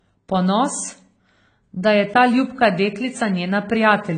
Ponos, da je ta ljubka deklica njena prijateljica.